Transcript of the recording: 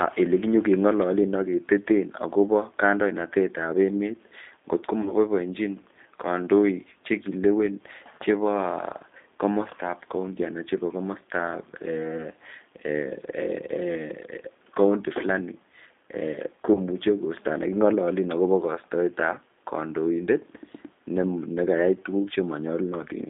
elekinyokeng'ololen aketeten akobo kandoinatet ab emet ngotko moboiboenjin kandoik chebo komostab county ana chebo komostab um county fulani komuche kosto ana king'ololen akobo kostoet ab kandoindet nekayai tuguk chemonyolunotin